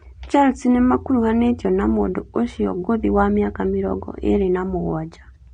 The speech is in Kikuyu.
Chelsea nĩmakuruhanĩtio na mũndũ ũcio ngũthi wa mĩaka mĩrongo ĩĩrĩ na mũgwanja